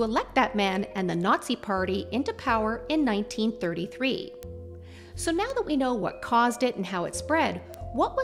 elect that man and the Nazi Party into power in 1933. So now that we know what caused it and how it spread, what